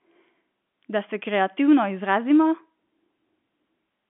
Da se kreativno izrazimo?